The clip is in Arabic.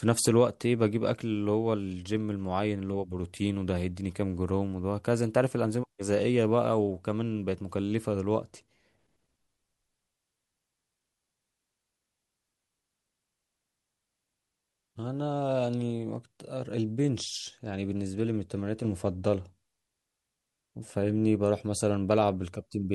في نفس الوقت ايه بجيب اكل اللي هو الجيم المعين اللي هو بروتين وده هيديني كام جرام وده كذا انت عارف الانظمه الغذائيه بقى وكمان بقت مكلفه دلوقتي انا يعني اكتر البنش يعني بالنسبه لي من التمارين المفضله فاهمني بروح مثلا بلعب الكابتن